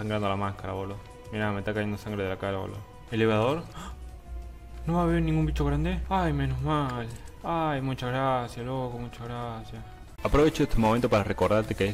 sangrando la máscara, boludo. Mira, me está cayendo sangre de la cara, boludo. ¿Elevador? No va a haber ningún bicho grande. Ay, menos mal. Ay, muchas gracias, loco, muchas gracias. Aprovecho este momento para recordarte que